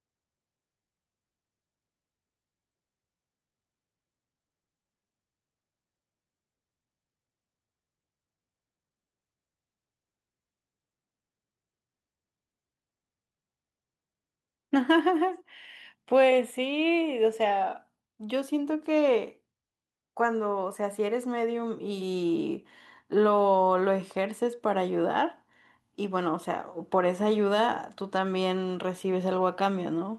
Pues sí, o sea, yo siento que cuando, o sea, si eres medium y lo, lo ejerces para ayudar, y bueno, o sea, por esa ayuda tú también recibes algo a cambio, ¿no?